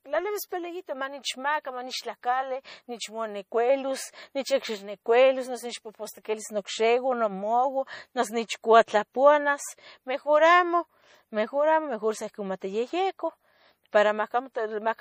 tlalibis peleito manechmaca, manechtlacale, nech manecuilos, nech icxinecuilos, nechpohpostiquilis nocxiua, nomauah, noso nechcuatlapouanas, mejor amo, mejor amo, mejor sa mitiyehyecu, para macamo, macamo